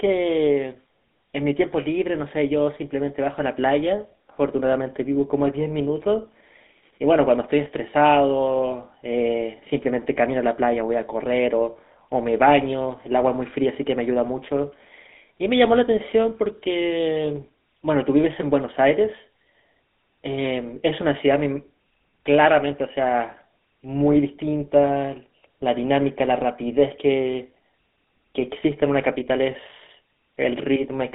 que en mi tiempo libre, no sé, yo simplemente bajo a la playa. Afortunadamente vivo como a 10 minutos. Y bueno, cuando estoy estresado, eh, simplemente camino a la playa, voy a correr o, o me baño. El agua es muy fría, así que me ayuda mucho. Y me llamó la atención porque, bueno, tú vives en Buenos Aires, em, es una ciudad me- claramente, o sea, muy distinta, la dinámica, la rapidez que, que existe en una capital es el ritmo